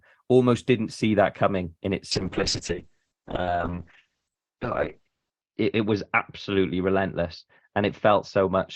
Almost didn't see that coming in its simplicity. Um, I, it, it was absolutely relentless, and it felt so much